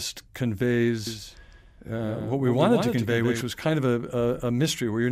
conveys. Uh, what we wanted to convey, which was kind of a, a, a mystery, where you're